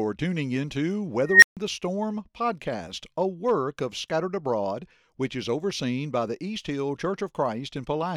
for tuning into Weathering the Storm podcast, a work of Scattered Abroad, which is overseen by the East Hill Church of Christ in Pulaski,